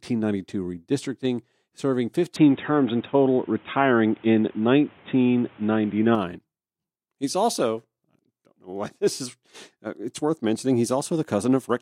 1992 redistricting, serving 15 terms in total, retiring in 1999. He's also this is uh, it's worth mentioning. He's also the cousin of Rick